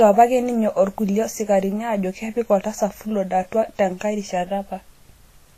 apake ninye orkulie sikarini ajo kipik oltasat Fulod atua tenkae rishata apa